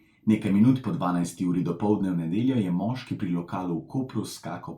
Nekaj minut po dvanajsti uri dopoldne v nedeljo je moški pri lokalu v Kopru skakal